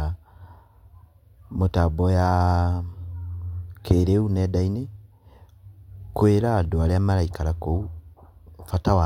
mĩtambo ya kĩrĩu nenda-inĩ, kwĩĩra andũ arĩa maraikara kũu bata wa